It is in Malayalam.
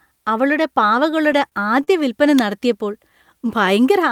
അവളുടെ പാവകളുടെ ആദ്യ വിൽപ്പന നടത്തിയപ്പോൾ ഭയങ്കര